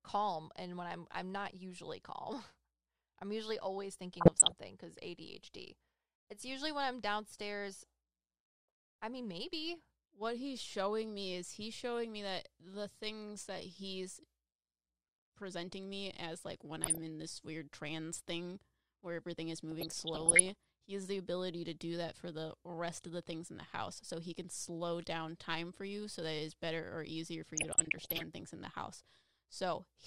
calm. And when I'm I'm not usually calm. I'm usually always thinking of something because ADHD. It's usually when I'm downstairs. I mean, maybe. What he's showing me is he's showing me that the things that he's presenting me as like when I'm in this weird trans thing where everything is moving slowly he has the ability to do that for the rest of the things in the house. So he can slow down time for you so that it is better or easier for you to understand things in the house. So